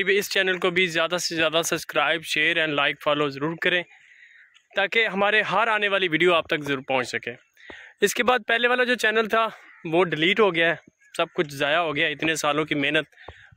भी इस चैनल को भी ज़्यादा से ज़्यादा subscribe share and like follow ज़रूर करें ताकि हमारे हर आने वाली वीडियो आप तक ज़रूर पहुँच सके इसके बाद पहले वाला जो चैनल था वो डिलीट हो गया है सब कुछ ज़ाया हो गया इतने सालों की मेहनत